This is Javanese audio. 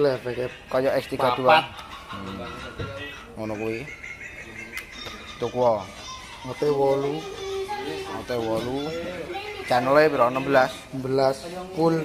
efek koyo X32 hmm. ngono kuwi tuku ote 8 ote 8 channel-e piro 16